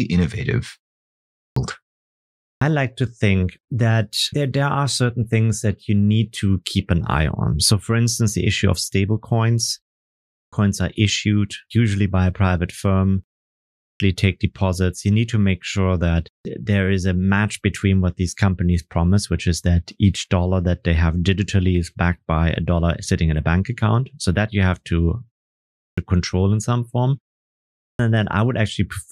innovative field. I like to think that there, there are certain things that you need to keep an eye on. So for instance, the issue of stablecoins. stablecoins are issued usually by a private firm take deposits. You need to make sure that there is a match between what these companies promise, which is that each dollar that they have digitally is backed by a dollar sitting in a bank account. So that you have to, to control in some form. than that, I would actually prefer